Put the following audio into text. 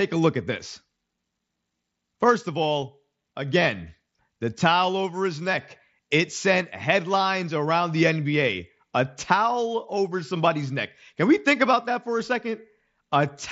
Take a look at this. First of all, Again, the towel over his neck. It sent headlines around the NBA. A towel over somebody's neck. Can we think about that for a second? A